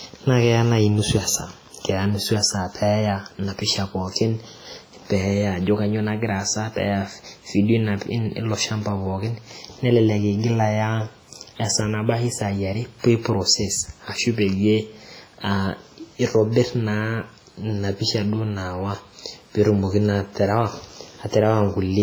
na keya nai nusu esaa peya enapisha pooki ajo kanyio nagira aasa ilo shamba pookin nelelek igil aya esaa nabo ashu sai are pi process arashu peyie itobir inapisha nayawa petumoki aterewa nkulie